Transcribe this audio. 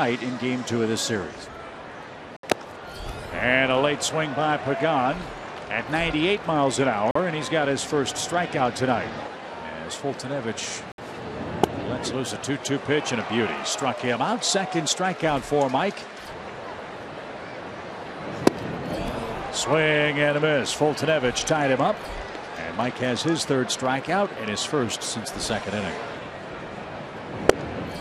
tonight in game two of this series. And a late swing by Pagan at 98 miles an hour, and he's got his first strikeout tonight. As Foltynewicz lets loose a 2-2 pitch and a beauty. Struck him out. Second strikeout for Mike. Swing and a miss. Foltynewicz tied him up. And Mike has his third strikeout and his first since the second inning.